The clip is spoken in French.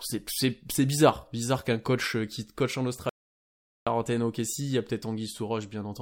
c'est bizarre, bizarre qu'un coach euh, qui coach en Australie quarantaine au Kessie, il y a peut-être Anguille Souroche bien